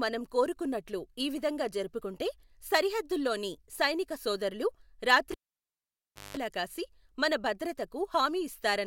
మనం కోరుకున్నట్లు ఈ విధంగా జరుపుకుంటే, సరిహద్దుల్లోని సైనిక సోదరులు రాత్రిబవంళ్లూ కాపలా కాసి మన భద్రతకు హామీ ఇస్తారన్నారు.